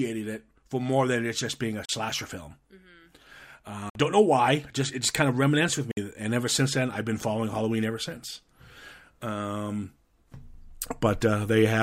it for more than it's just being a slasher film. Mm-hmm. Uh, don't know why. Just it just kind of reminisced with me, and ever since then, I've been following Halloween ever since. Um, but uh, there you have